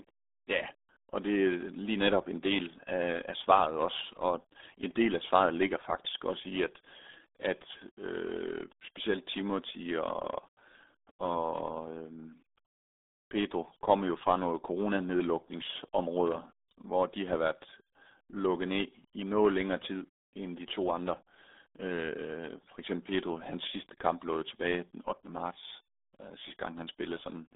Ja, og det er lige netop en del af, af svaret også, og en del af svaret ligger faktisk også i, at, at øh, specielt Timothy og, og øh, Pedro kommer jo fra noget coronanedlukningsområder, hvor de har været lukket ned i noget længere tid end de to andre. Øh, for eksempel Pedro, hans sidste kamp lå jo tilbage den 8. marts, øh, sidste gang han spillede sådan